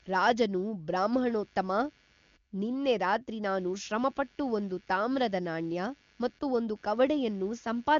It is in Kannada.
ರಾಜನು ಬ್ರಾಹ್ಮಣೋತ್ತಮಾ, ನಿನ್ನೆ ರಾತ್ರಿ ನಾನು ಶ್ರಮಪಟ್ಟು ಒಂದು ತಾಮ್ರದ ನಾಣ್ಯ, ಮತ್ತು ಒಂದು ಕವಡೆಯನ್ನು